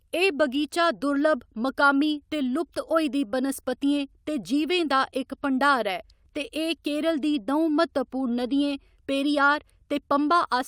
एह्‌‌ बगीचा दुर्लभ, मकामी ते लुप्त होई दी बनस्पतियें ते जीवें दा इक भंडार ऐ ते एह्‌‌ केरल दी द'ऊं म्हत्तवपूर्ण नदियें पेरियार ते पम्बा